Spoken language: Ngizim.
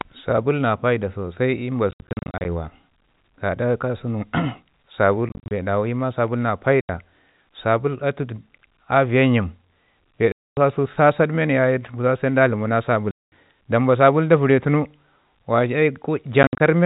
Sabil na paida sosai i mbasu kə nin ayuwa gaɗa kasin sabil bee ɗawu ima sabil na paiɗa, sabil atu aviya nyim bee gusus kasau sasad men se nda dlamau na sabil. Dan ba sabil danbare tunu wa ci ai ko jankarr